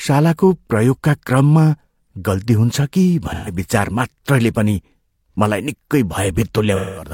प्रयोगशालाको प्रयोगका क्रममा गल्ती हुन्छ कि भन्ने विचार मात्रैले पनि मलाई निकै भयभीत तुल्याउने